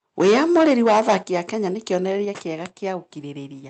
Wĩyamũrĩri wa athaki a Kenya nĩ kĩonereria kĩega kĩa ũkirĩrĩria.